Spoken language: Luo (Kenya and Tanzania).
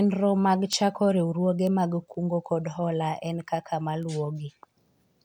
chenro mag chako riwruoge mag kungo kod hola en kaka maluwogi